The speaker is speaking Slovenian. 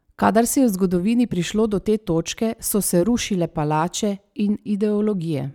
Kadar se je v zgodovini prišlo do te točke, so se rušile palače in ideologije.